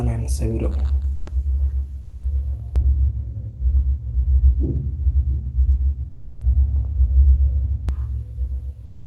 qadanayaan sawiro.